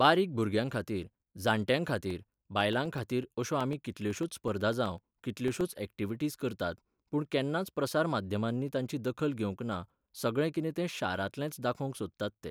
बारीक भुरग्यांखातीर, जाणट्यांखातीर, बायलांखातीर अश्यो आमी कितल्योशोच स्पर्धा जावं, कितल्योशोच ऍक्टिविटिज करतात, पूण केन्नाच प्रसार माध्यमांनी तांची दखल घेवंक ना, सगळें कितें तें शारांतलेंच दाखोवंक सोदतात ते.